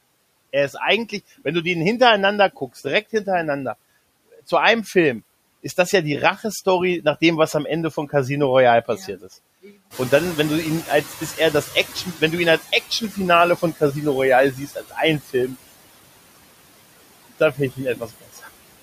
Er ist eigentlich, wenn du den hintereinander guckst, direkt hintereinander, zu einem Film, ist das ja die Rache-Story nach dem, was am Ende von Casino Royale passiert ja. ist. Und dann, wenn du ihn als, ist er das Action, wenn du ihn als Action-Finale von Casino Royale siehst, als einen Film, dann finde ich ihn etwas besser.